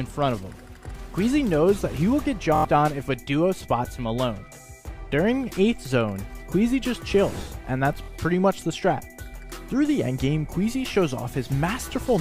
in front of him. Queasy knows that he will get jumped on if a duo spots him alone. During 8th zone, Queasy just chills, and that's pretty much the strat. Through the endgame, Queasy shows off his masterful